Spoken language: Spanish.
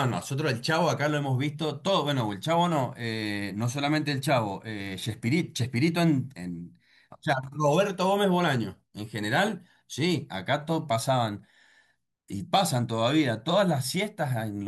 nosotros el Chavo acá lo hemos visto todo. Bueno, el Chavo no, eh, no solamente el Chavo, eh, Chespiri- Chespirito, en, en- O sea, Roberto Gómez Bolaño. En general, sí, acá to- pasaban y pasan todavía todas las siestas en